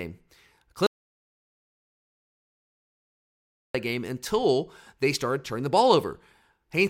game. Clemson, that game until they started turning the ball over. Haynes